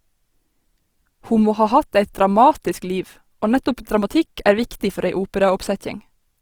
Ho må ha hatt eit dramatisk liv, og nettopp dramatikk er viktig for ei operaoppsetjing.